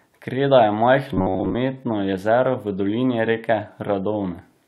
Kreda je majhno umetno jezero v dolini reke Radovne.